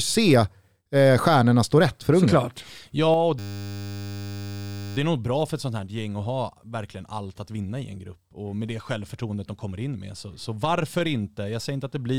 se eh, stjärnorna stå rätt för Ungern. Ja, och det är nog bra för ett sånt här gäng att ha verkligen allt att vinna i en grupp. Och med det självförtroendet de kommer in med, så, så varför inte? Jag säger inte att det blir så, men, men det är i alla fall en del av